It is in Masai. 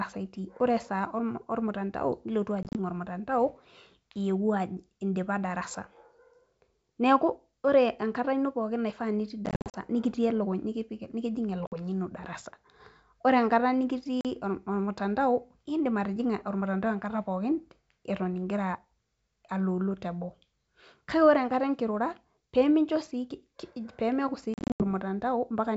ore esaa olmutandao nilotu ajing olmutandao, idipa darasa neeku ore enkata nitii darasa nikitii elukunya darasa ore engata nitii olmutandao nijing enkata pooki, kake ore enkata enkirura naa ilasima pee iyata enkata